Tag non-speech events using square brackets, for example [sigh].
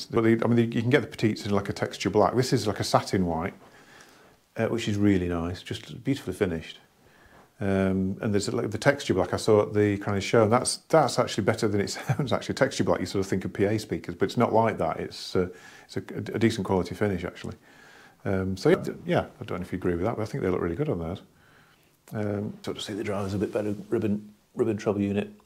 that but the, I mean the, you can get the petites in like a texture black. This is like a satin white, uh, which is really nice, just beautifully finished. Um, and there's like the texture black I saw at the Cranage show, and that's that's actually better than it [laughs] sounds. Actually, texture black you sort of think of PA speakers, but it's not like that. It's uh, it's a, a, decent quality finish actually. Um, so yeah, that yeah, I don't know if you agree with that, but I think they look really good on that. Um, sort of see the driver's a bit better ribbon ribbon treble unit.